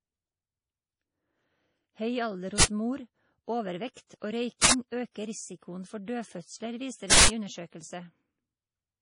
Høy alder hos mor, overvekt og røyking øker risikoen for dødfødsler, viser en ny undersøkelse.